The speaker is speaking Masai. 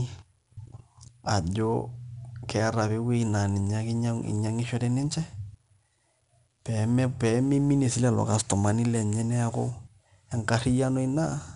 ajo keeta ake ewueji naa ninye inyiangishore ninche pee miminie naa sii lelo kastomani lenye neeku enkarriyiano ina